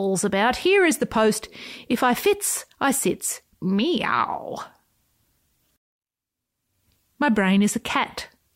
balls about, here is the post. If I fits, I sits. Meow. My brain is a cat,